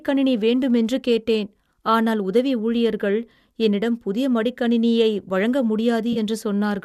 மடிக்கணினி வேண்டுமென்று கேட்டேன், ஆனால் உதவி ஊழியர்கள் என்னிடம் புதிய மடிக்கணினியை வழங்க முடியாது என்று சொன்னார்கள்.